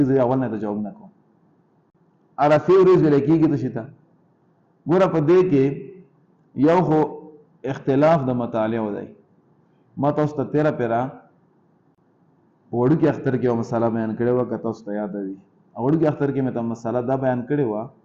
زه اول نه جواب نه کوم عرفه ورځ ولې کېږي ته شي ګوره په دې کې یو خو اختلاف د مطالعه دی ما تاسو ته تیرا پیرا وړو کې اختر کې یو مسله بیان کړې و که تاسو ته یاد وي وړو کې اختر کې مې ته مسله دا بیان کړې و